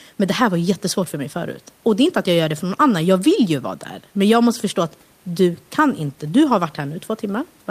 Men det här var jättesvårt för mig förut. Och det är inte att jag gör det för någon annan. Jag vill ju vara där. Men jag måste förstå att du kan inte. Du har varit här nu två timmar.